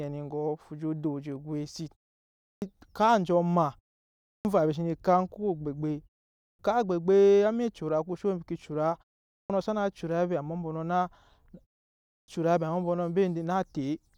yɛn eŋgɔ fu je odop je goisi ke kap anjɔ maa emva mbi sene kap eŋke we egbegbe kap egbegbe amɛk ecura o ko sho embi nee cura xsana cura ba ambɔmbɔnɔ naa te